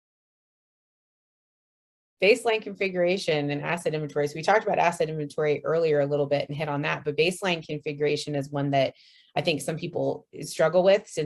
baseline configuration and asset inventory. So we talked about asset inventory earlier a little bit and hit on that, but baseline configuration is one that I think some people struggle with since